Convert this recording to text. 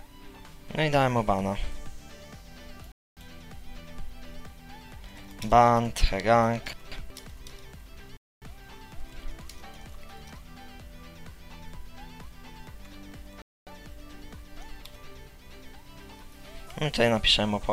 No i dałem mu bana. Band, hegang. No i tutaj napiszemy mu